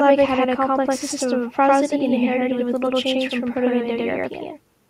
Slavic had a complex system of prosody, inherited with little change from Proto-Indo-European.